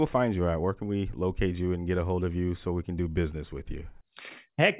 find you at? Where can we locate you and get a hold of you so we can do business with you? Heck